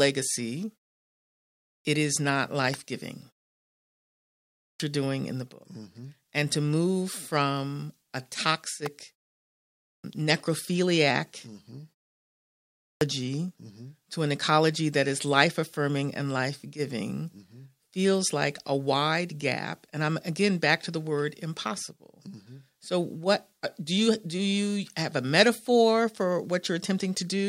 legacy it is not life giving. you're doing in the book. Mm-hmm. And to move from a toxic, necrophiliac mm-hmm. ecology mm-hmm. to an ecology that is life affirming and life giving mm-hmm. feels like a wide gap. And I'm again back to the word impossible. So what uh, do you do you have a metaphor for what you're attempting to do?